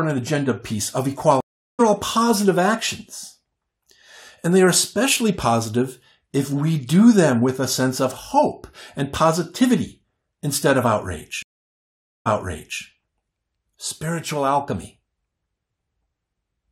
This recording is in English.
an agenda piece of equality. are all positive actions. And they are especially positive if we do them with a sense of hope and positivity instead of outrage. Spiritual alchemy.